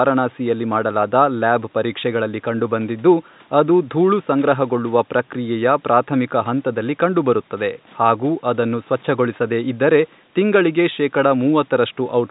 ವಾರಣಾಸಿಯಲ್ಲಿ ಮಾಡಲಾದ ಲ್ಯಾಬ್ ಪರೀಕ್ಷೆಗಳಲ್ಲಿ ಕಂಡುಬಂದಿದ್ದು, ಅದು ಧೂಳು ಸಂಗ್ರಹಗೊಳ್ಳುವ ಪ್ರಕ್ರಿಯೆಯ ಪ್ರಾಥಮಿಕ ಹಂತದಲ್ಲಿ ಕಂಡುಬರುತ್ತದೆ ಹಾಗೂ ಅದನ್ನು ಸ್ವಚ್ಛಗೊಳಿಸದೇ ಇದ್ದರೆ ತಿಂಗಳಿಗೆ ಶೇಕಡ ಮೂವತ್ತರಷ್ಟು